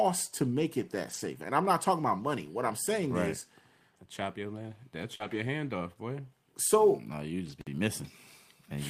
costs to make it that safe? And I'm not talking about money. What I'm saying right. is, i chop your man, that chop your hand off, boy. So now you just be missing. And